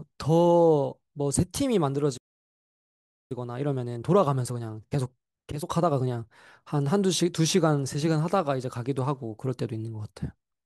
더, 뭐, 새 팀이 만들어지거나 이러면은 돌아가면서 그냥 계속, 계속 하다가 그냥 한 한두 시, 두 시간, 세 시간 하다가 이제 가기도 하고 그럴 때도 있는 것 같아요.